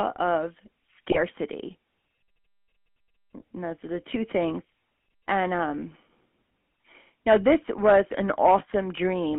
of scarcity. And those are the two things. And um, now, this was an awesome dream